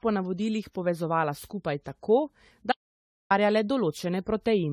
po navodilih povezala skupaj tako, ustvarjale določene proteine.